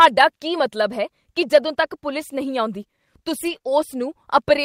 ਤੁਹਾਡਾ ਕੀ ਮਤਲਬ ਹੈ, ਕੀ ਜਦੋਂ ਤੱਕ ਪੁਲਿਸ ਨਹੀਂ ਆਉਂਦੀ, ਤੁਸੀਂ ਉਸ ਨੂੰ ਅਪਰੇਸ਼ਨ